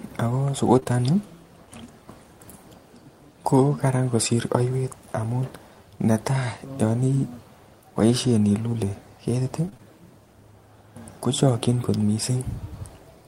ko Karan kosir aiywet amun netai ko olon iboisien ilule ketit ii kochokyin kot mising